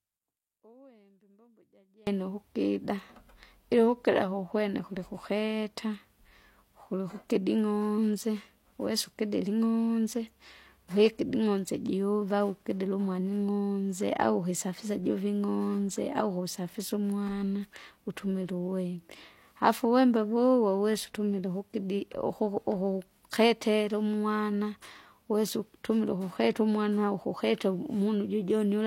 janjene uvukida ila uvukida kukwene kulikuketa, kulikukida ing'onze, uwesa ukidire ing'onze, uvikide ing'onze ijiuva ukidile umani ing'onze au uhisafisa juve ing'onze au kusafisa umwana, utumila uwembe. Afu uwembe wuwo wesa utumile ukukidi ukuku ukuku ketera umwana, wesa ukutumila ukuketa umwanwa ukuketa u- umunu jujune ula